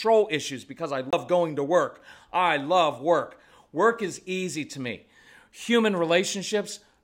control issues because I love going to work. I love work. Work is easy to me human relationships,